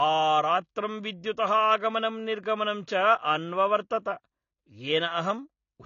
आरात्रं विद्युतः आगमनं निर्गमनं च अन्ववर्तत, येन अहम्